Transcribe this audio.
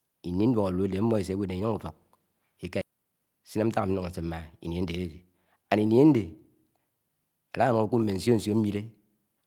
ini nduok áĺuĺu̱ adẹ ámọ ese ewo yak iyon ufok kud ika ñsinam̱ ñtak ami nuko nse m̃m̃a ini ádẹ ádẽde ĩni ade, álanun ãkud mme nsio-nsio m̃méle̱